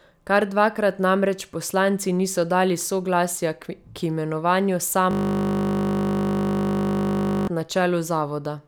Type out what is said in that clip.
Kar dvakrat namreč poslanci niso dali soglasja k imenovanju Sama na čelu zavoda.